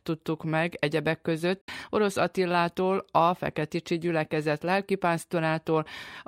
tudtuk meg egyebek között Orosz Attilától, a Feketicsi gyülekezet lelkipásztorától,